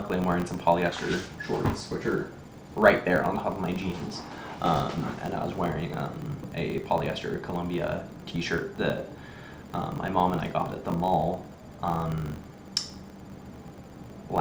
luckily i'm wearing some polyester shorts which are right there on top of my jeans um, and i was wearing um, a polyester columbia t-shirt that um, my mom and i got at the mall um,